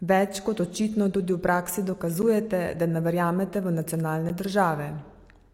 Več kot očitno tudi v praksi dokazujete, da ne verjamete v nacionalne države?